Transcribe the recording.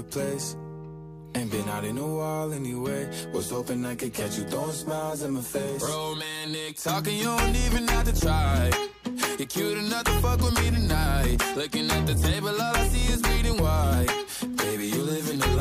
place. Ain't been out in a while anyway. Was hoping I could catch you throwing smiles in my face. man. Big talking, you don't even have to try. You're cute enough to fuck with me tonight. Looking at the table, all I see is bleeding white. Baby, you live in the